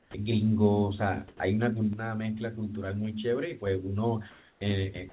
eh, gringos. O sea, hay una, una mezcla cultural muy chévere y pues uno eh, eh,